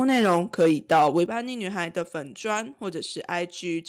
内容，可以到维巴妮女孩的粉砖或者是 IG